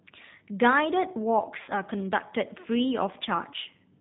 guided walks are conducted free of charge